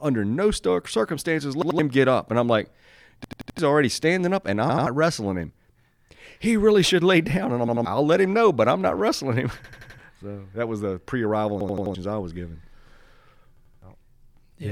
under no circumstances let him get up. And I'm like, dude, he's already standing up, and I'm not wrestling him. He really should lay down. And I'm like, I'll let him know, but I'm not wrestling him. Right. so that was the pre-arrival instructions I was given. Yeah,